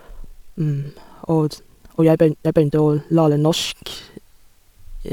og ds Og jeg byn jeg begynte å l lære norsk